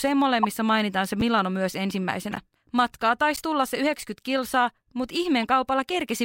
usein molemmissa mainitaan se Milano myös ensimmäisenä. Matkaa taisi tulla se 90 kilsaa, mutta ihmeen kaupalla kerkesi